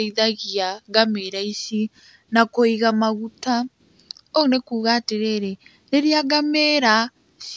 mateithagia ngamĩra ici na kũiga maguta, ũũ nĩ kuuga atĩrĩrĩ, rĩrĩa ngamĩra ciĩ